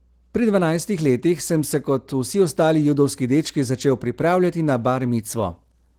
Pri dvanajstih letih sem se kot vsi ostali judovski dečki začel pripravljati na bar micvo.